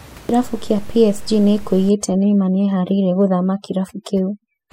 Kĩrabu kĩa PSG nĩkiugĩte Neymar nĩeharĩirie gũthama kĩrabu kĩu